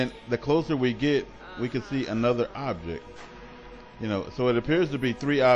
then the closer we get we can see another object. You know, so it appears to be three